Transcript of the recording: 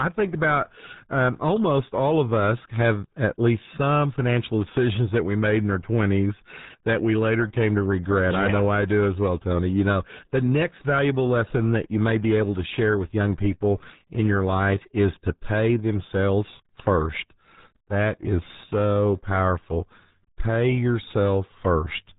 I think about um, almost all of us have at least some financial decisions that we made in our 20s that we later came to regret. Yeah. I know I do as well, Tony. You know, the next valuable lesson that you may be able to share with young people in your life is to pay themselves first. That is so powerful. Pay yourself first.